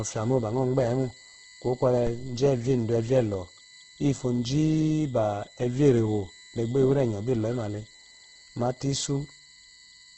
fya mo ba ngɔ nkpeemo kuwo kwɔle ji evya eredo, evya elo yifu ji ba evya eréwo gba ewiri enyi ibi lɔyima le, maté isu,